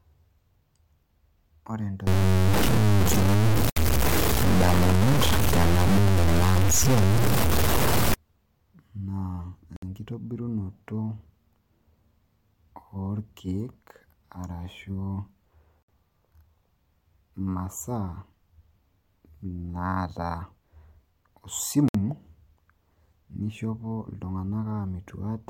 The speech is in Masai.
ore entoki natii idamunot tenadol ena siai, naa enitobirunoto oorkeek, arashu imasaa, naata osimu, ishopo iltung'anak egira aamitu aate,